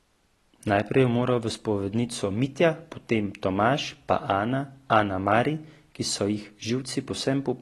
Najprej je moral v spovednico Mitja, potem Tomaž, pa Ana, Ana Mari, ki so ji živci povsem